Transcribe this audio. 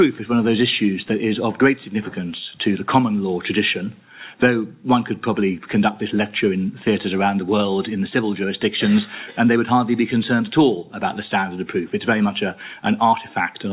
proof is one of those issues that is of great significance to the common law tradition, though one could probably conduct this lecture in theatres around the world in the civil jurisdictions, and they would hardly be concerned at all about the standard of proof. It's very much a, an artifact, an